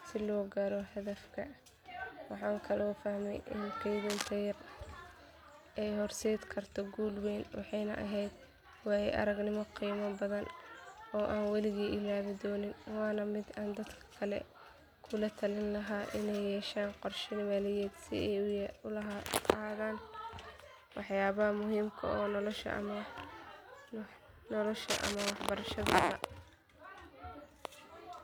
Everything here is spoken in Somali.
si loo gaaro hadafka waxaan kaloo fahmay in kaydinta yar ay horseedi karto guul weyn waxay ahayd waayo aragnimo qiimo badan oo aan weligay illoobi doonin waana mid aan dadka kale kula talin lahaa inay yeeshaan qorshe maaliyadeed si ay u hantaan waxyaabaha muhiimka u ah noloshooda ama waxbarashadooda